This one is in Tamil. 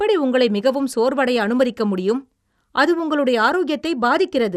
எப்படி உங்களை மிகவும் சோர்வடைய அனுமதிக்க முடியும், அது உங்களுடைய ஆரோக்கியத்தை பாதிக்கிறது!